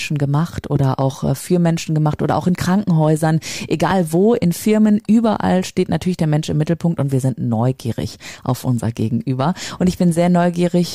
gemacht oder auch äh, für Menschen gemacht oder auch in Krankenhäusern, egal wo, in Firmen, überall steht natürlich der Mensch im Mittelpunkt und wir sind neugierig auf unser Gegenüber. Und ich bin sehr neugierig,